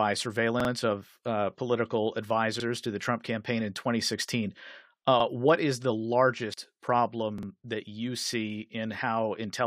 by surveillance of uh, political advisors to the Trump campaign in 2016. Uh, what is the largest problem that you see in how intelligence